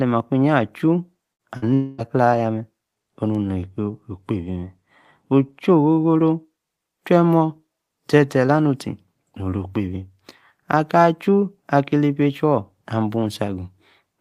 mmakwinyi, achuu, ami, izakla-ayaa mee, onu, neka okpebi-mee, ochuu. ogogoro, che-emon, ze- tie, laah nu tie, no-uro, okpebi, aka chuu, aki-lip-edua, abusi-agu,